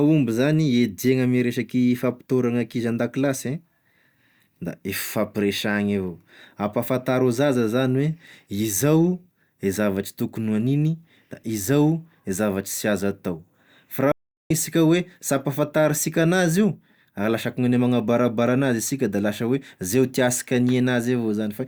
mahomby zany hiadia gn'ame resaky fampitahorana ankizy andakilasy e, da e fifampiresahagny avao, ampahafantaro e zaza zany hoe izao e zavatry tokony ho haniny, da izao zavatry sy azo atao, fa raha k'anisika hoe sy ampahafantarisika anazy io a lasa akogne manabarabara anazy sika de lasa hoe ze tiàsika hania anazy avao zany fa